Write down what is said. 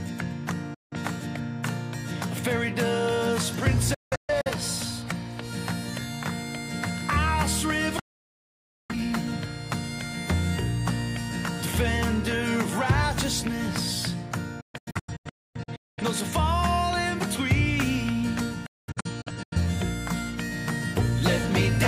fairy dust princess, ice river defender of righteousness, and those who fall.